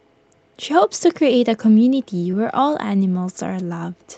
she hopes to create A community where all animals are loved